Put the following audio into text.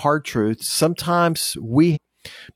hard truth, sometimes we